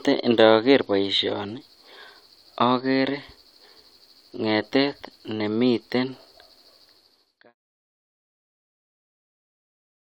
indoker boishoni okere ngetet nemiten kapsirat among'u kochokora